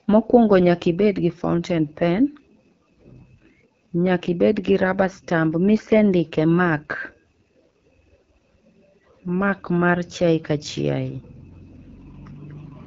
Mo kwongo nyaka i bed gi fountain pen nyaka i bed gi rubber stamp ma i sendike mark, mark mar chiae ka chiae